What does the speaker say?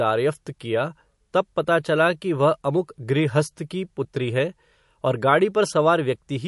दार्यफ़्त किया, तब पता चला, कि वह अमुक गृहस्थ की पुत्री है, और गाड़ी पर सवार व्यक्ति ही